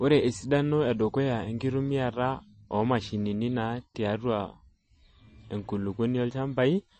Ore esidano edukuya enkitumiata omashinini naa tiatua enkulukuoni olchambai